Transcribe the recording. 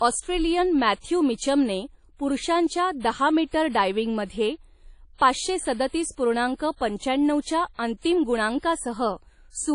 Australian Matthew मिचमने पुरुषांच्या दहा मीटर डायव्हिंगमध्ये पाचशे सदतीस पूर्णांक पंचाण्णऊच्या अंतिम गुणांकासह